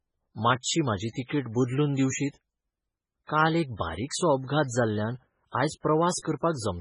मातशी म्हाजी तिकेट बदलून दिवशीत? काल एक बारीकसो अपघात जाल्ल्यान आयज प्रवास करपाक जमचें